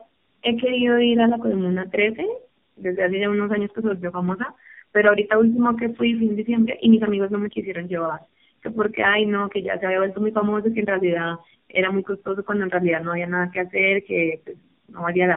he querido ir a la Comuna trece desde hace ya unos años que se volvió famosa, pero ahorita último que fui fue en diciembre y mis amigos no me quisieron llevar, que porque, ay no, que ya se había vuelto muy famoso y que en realidad era muy costoso cuando en realidad no había nada que hacer, que pues no valía la